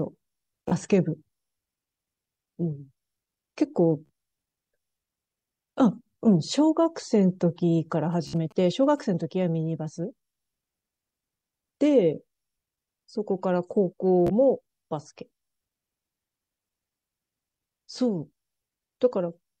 ト、バスケ部。うん。結構、あ、うん、小学生の時から始めて、小学生の時はミニバス。で、そこから高校もバスケ。そう。だから、